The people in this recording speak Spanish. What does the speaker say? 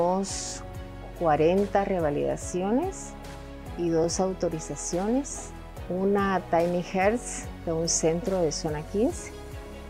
40 revalidaciones y dos autorizaciones, una a Tiny Hertz de un centro de zona 15